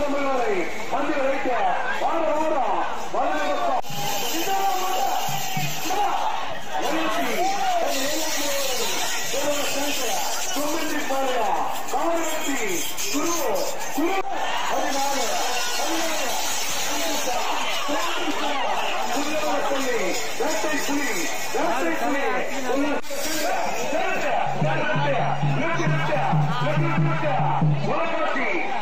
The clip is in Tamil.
குரு குரு பதினாறு இரட்டை புலி இரட்டை புலி